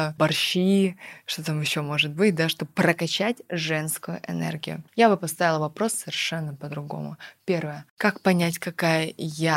борщи, что там еще может быть, да, чтобы прокачать женскую энергию. Я бы поставила вопрос совершенно по-другому. Первое. Как понять, какая я